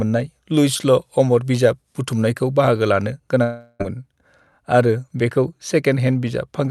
मोननाय Louis L'Amour बिजाब बुथुमनायखौ बाहागो लानो गोनां जादोंमोन आरो बेखौ सेकेन्ड हेन्ड बिजाब